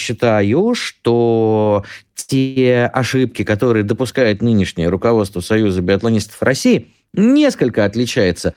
считаю, что те ошибки, которые допускает нынешнее руководство Союза биатлонистов России, несколько отличаются